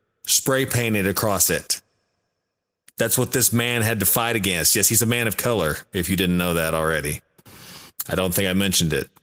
spray painted across it. That's what this man had to fight against. Yes, he's a man of color, if you didn't know that already. I don't think I mentioned it.